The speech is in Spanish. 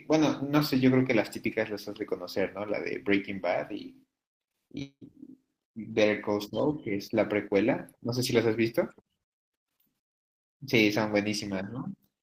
bueno, no sé, yo creo que las típicas las has de conocer, ¿no? La de Breaking Bad y, y Better Call Saul, que es la precuela. No sé si las has visto. Sí, son buenísimas, ¿no?